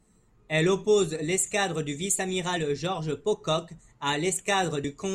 Elle oppose l'escadre du vice-amiral George Pocock à l'escadre du comte